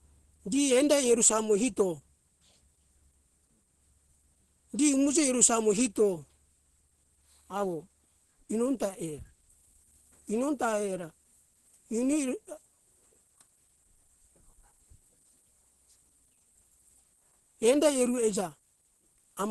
Di enda iru samo hito di umoji iru samo hito awo inonta ea inonta era iniro er inonda iru eija